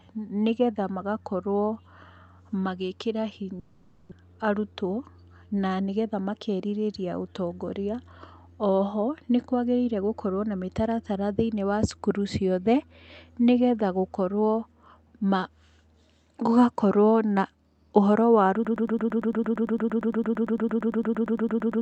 nĩgetha magakorwo magĩkĩra hinya arutwo, na nĩgetha makerirĩria ũtongoria. Oho, nĩkwagĩrĩire gũkorwo na mĩtaratara thĩinĩ wa cukuru ciothe, nĩgetha gũkorwo, gũgakorwo na ũhoro wa arutwo makĩria.